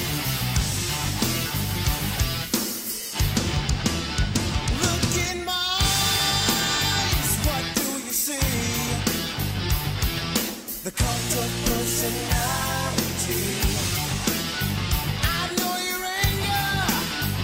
The cult of personality. I know your anger.